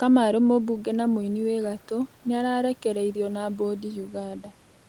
Kamaru mũbunge na mũĩnĩ wĩ gatũ nĩararekereĩrĩo na Bondĩ Yuganda